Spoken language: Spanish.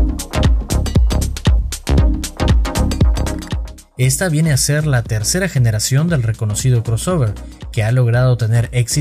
Esta viene a ser la tercera generación del reconocido crossover que ha logrado tener éxito